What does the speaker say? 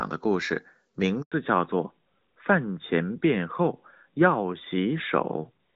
的故事名字叫做《饭前便后》。要洗手。